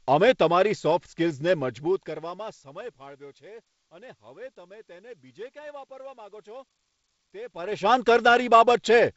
અમે તમારી સોફ્ટ સ્કિલ્સને મજબૂત કરવામાં સમય ફાળવ્યો છે, અને હવે તમે તેને બીજે ક્યાંય વાપરવા માંગો છો? તે પરેશાન કરનારી બાબત છે.